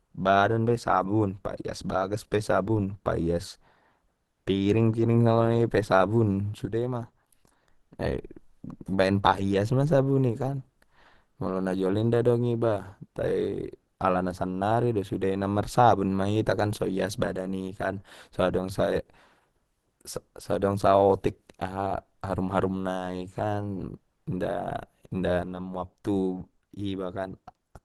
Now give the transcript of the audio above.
badan pe sabun pahias bagas pe sabun pahias piring piring songoni pe sabun sudema baen pahias ma sabun i kan molo najolo inda dong i ba tai alana sannari dei sudena marsabun ma itakaa so ias badan i kan so adong saotik aha harum harumna i kan inda inda na muap tu hiba akkon